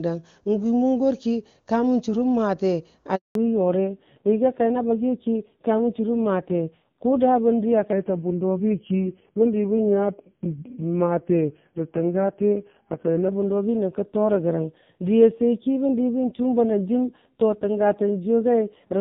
dəndang gwi mʊngorki kamən chʊrə mate ajʊwi yore yəga kaina bagi yu ki ka mən chʊrə mate ka da bən dira kaina bʊndo biki bən nya mate rə tənga te a kaina bʊndomi nənkə to re rəgərəng dəya səi ki bən di bən chʊ bana hangəm to təngatunjiyu a gai rə mataji